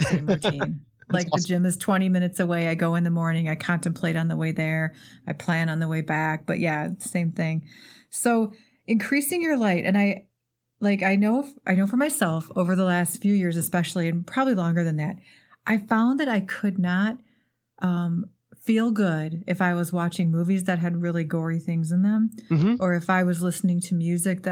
same routine like awesome. the gym is 20 minutes away. I go in the morning, I contemplate on the way there, I plan on the way back. But yeah, same thing. So increasing your light. And I, like, I know, I know for myself over the last few years, especially, and probably longer than that, I found that I could not um, feel good if I was watching movies that had really gory things in them, mm-hmm. or if I was listening to music that